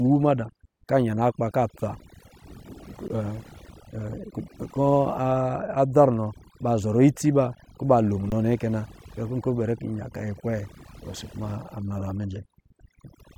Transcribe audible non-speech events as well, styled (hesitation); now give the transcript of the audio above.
kuu mada ka yana akpa ka tsa (hesitation) adza runo zɔrɔ itsi ba kɔ̄ ba lo munɔ nnɛ kɛ na. Kɛ kɔ̄ nkɔ̄ bɔ̄ri kɔ̄ n yaka yi kwee! (unintelligible)